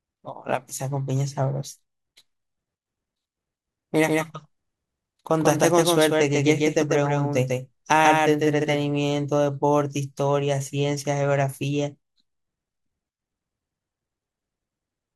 No, la pizza con piña es sabrosa. Mira, contaste con suerte. ¿Qué quieres que te pregunte? Arte, entretenimiento, deporte, historia, ciencia, geografía.